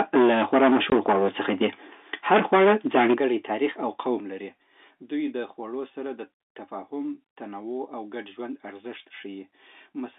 له خورا مشهور خواړو څخه دي. هر خواړه ځانګړی تاریخ او قوم لري. دوی د خوړو سره د تفاهم، تنوع او ګډ ژوند ارزښت ښيي.